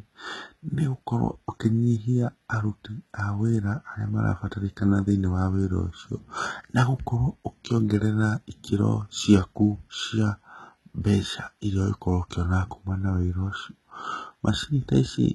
nĩ ũgũkorwo ũkĩnyihia aruti a wĩra arĩa marabatarĩkana thĩiniĩ wa wĩra ũcio na gũkorwo ũkĩongerera ikĩro ciaku cia mbeca iria ũgũkorwo ũkĩona kuma na wĩra ũcio. Macini ta ici